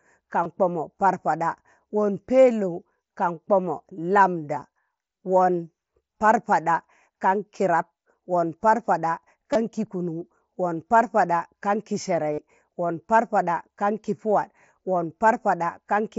kan kpọmo parpaɗa. wọn pẹlọụ kan kpọmo lamɗa. wọn parpaɗa kan kị rap. wọn parpaɗa kan kịkụnụn. wọn parpaɗa kan kị sẹrẹị. wọn parpaɗa kan kị pụwa. wọn parpaɗa kan